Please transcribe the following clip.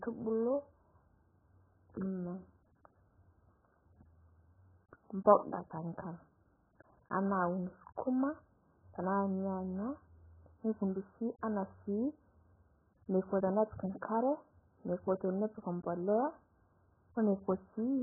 neitubuluu ena mboga te nkaang', ana auun sukuma tana lnyanya. Neifunsi ana sii neikoo tenepiik, neikoo tenepiik mbolea oneikoo sii